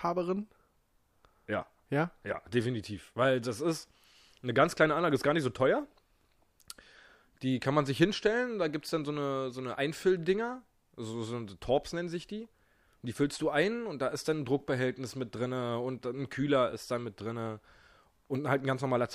Bierliebhaberin. Ja. Ja? Ja, definitiv. Weil das ist eine ganz kleine Anlage, ist gar nicht so teuer. Die kann man sich hinstellen, da gibt es dann so eine, so eine Einfülldinger, so, so Torps nennen sich die. Und die füllst du ein und da ist dann ein Druckbehältnis mit drin und ein Kühler ist dann mit drin und halt ein ganz normaler